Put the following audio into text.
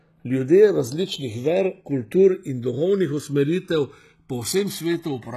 Ljudje različnih ver, kultur in duhovnih usmeritev po vsem svetu